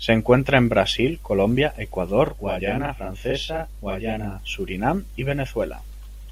Se encuentra en Brasil, Colombia, Ecuador, Guayana Francesa, Guayana, Surinam y Venezuela.